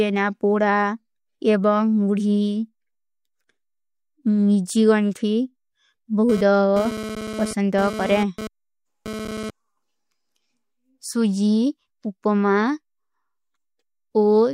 ଚେନା ପୋଡା ଏବଂ ମୁଡୀ, ମିଜୀ ଗଂଥୀ ବହୁତ ପସଂଦ କରେଂ। ସୁଜୀ, ପୁପମା, ଓ,